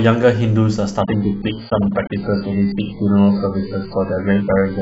younger Hindus are starting to tweak some practices when they seek funeral services for their grandparents